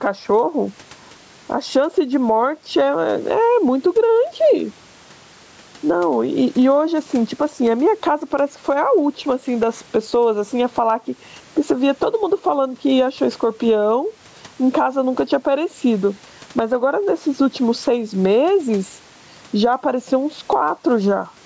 cachorro. A chance de morte é, é muito grande. Não, e, e hoje, assim, tipo assim, a minha casa parece que foi a última, assim, das pessoas, assim, a falar que, que você via todo mundo falando que achou escorpião, em casa nunca tinha aparecido. Mas agora, nesses últimos seis meses, já apareceu uns quatro já.